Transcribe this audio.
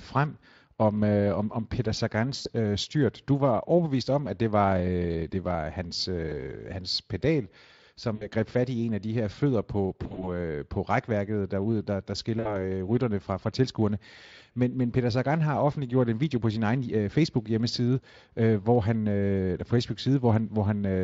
frem om, øh, om, om Peter Sagans øh, styrt. Du var overbevist om, at det var, øh, det var hans, øh, hans pedal, som greb fat i en af de her fødder på, på, øh, på rækværket derude, der, der skiller øh, rytterne fra, fra tilskuerne. Men, men Peter Sagan har offentliggjort en video på sin egen øh, Facebook hjemmeside, øh, hvor han øh, Facebook side, hvor han hvor han